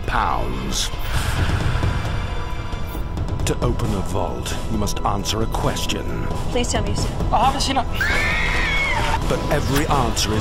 pounds. To open a vault, you must answer a question. Please tell me, sir. Oh, But every answer is